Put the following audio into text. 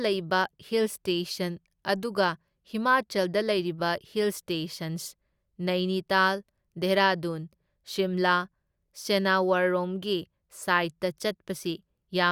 ꯂꯩꯔꯤꯕ hill station , ꯑꯗꯨꯒ ꯍꯤꯃꯥꯆꯜꯗ ꯂꯩꯔꯤꯕ ꯍꯤꯜ ꯁ꯭ꯇꯦꯁꯟꯁ, ꯅꯩꯅꯤꯇꯥꯜ, ꯙꯦꯔꯥꯙꯨꯟ, ꯁꯤꯝꯂꯥ ꯁꯅꯥꯋꯔꯔꯣꯝꯒꯤ ꯁꯥꯏꯠꯇ ꯆꯠꯄꯁꯤ